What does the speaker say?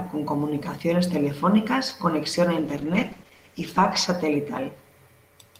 con comunicaciones telefónicas, conexión a Internet y fax satelital.